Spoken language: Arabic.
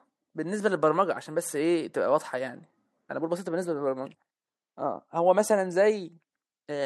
بالنسبه للبرمجه عشان بس ايه تبقى واضحه يعني انا بقول بسيطه بالنسبه للبرمجه اه هو مثلا زي